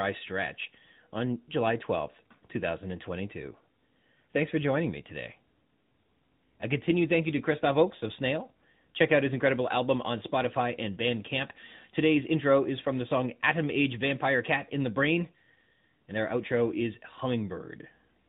stretch on July 12th, 2022. Thanks for joining me today. A continued thank you to Christoph Oakes of Snale. Check out his incredible album on Spotify and Bandcamp. Today's intro is from the song Atom Age Vampire Cat in the Brain, and our outro is Hummingbird.